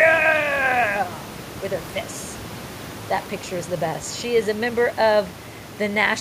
Yeah! with her fists. That picture is the best. She is a member of the National